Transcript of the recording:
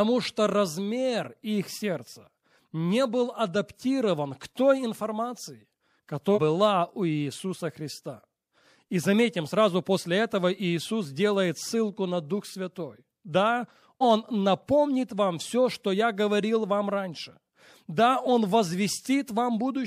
что размер их сердца не был адаптирован к той информации, которая была у Иисуса Христа. И заметим, сразу после этого Иисус делает ссылку на Дух Святой. Да, он напомнит вам все, что я говорил вам раньше. Да, он возвестит вам